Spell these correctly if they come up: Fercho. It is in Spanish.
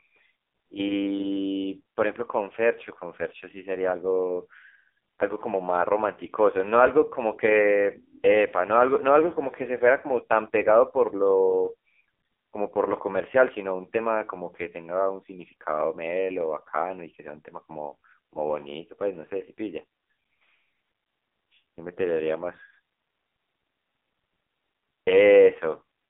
Y por ejemplo con Fercho, con Fercho sí sería algo, algo como más romanticoso, no algo como que, epa, no algo, no algo como que se fuera como tan pegado por lo, como por lo comercial, sino un tema como que tenga un significado melo, bacano y que sea un tema como, como bonito, pues no sé si pilla. Yo me tiraría más eso,